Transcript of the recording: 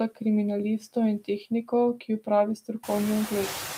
kriminalistov in tehnikov, ki opravi strokovni ogled.